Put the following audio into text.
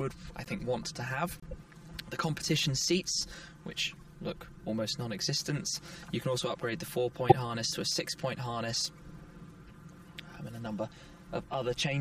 would I think want to have. The competition seats which look almost non-existent. You can also upgrade the 4-point harness to a 6-point harness um, and a number of other